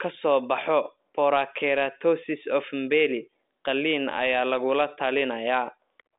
ka soo baxo porokeratosis of Mibelli, qalliin ayaa lagula talinayaa.